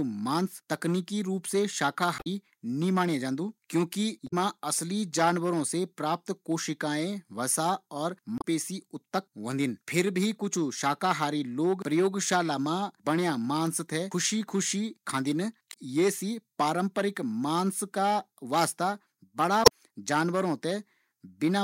मांस तकनीकी रूप से शाकाहार नी मानए जे सकदू क्योंकि बणोंण का वास्ता असली जानवरो की कोशिकाओ कु इस्तेमाल होन्दु फिर भी ये ते कई सारा शाकाहारी लोग बड़ा छाव सी ख़ादिन।